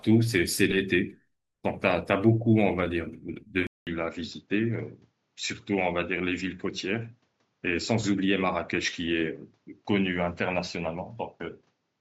c'est, c'est l'été. Donc, t'as, t'as beaucoup, on va dire, de de villes à visiter, euh, surtout, on va dire, les villes côtières. Et sans oublier Marrakech qui est connue internationalement.